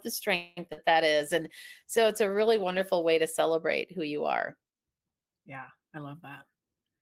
the strength that that is and so it's a really wonderful way to celebrate who you are yeah i love that